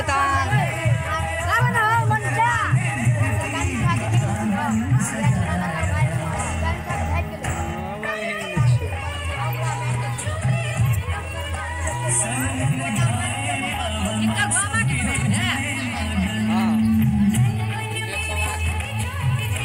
सतान सावन हो मनजा